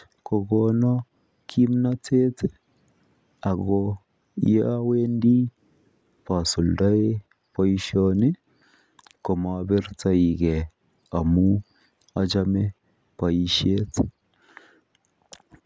kokonin kimnotet tii ako yowendii posuldoi boishoni komobirtogee amun ochome boishet.